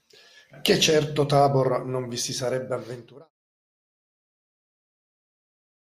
Ché certo Tabor non vi si sarebbe avventurato così conosciuto com'era da don